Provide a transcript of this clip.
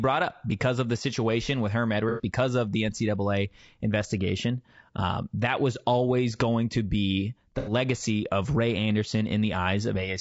brought up because of the situation with Herm Edwards, because of the NCAA investigation. Um, that was always going to be the legacy of Ray Anderson in the eyes of ASU